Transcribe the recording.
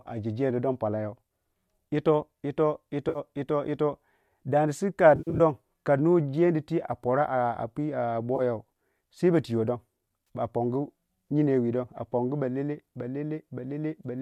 a jojedu don palo yau yiito, yiito, yiito, yiito, dadisi ka nin don ka nu jedi twii a pora a pu a boyou sai ba twii we don a pungu yinayau wii don a pungu balelel balele, balele,